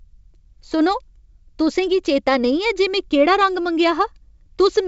सुनो, तुसें गी चेता नेईं ऐ जे में केह्ड़ा रंग मंगेआ हा? तुस